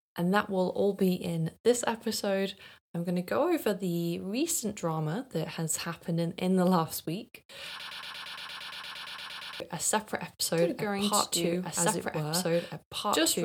And that will all be in this episode. I'm going to go over the recent drama that has happened in, in the last week. a separate episode, a part two, as it were, just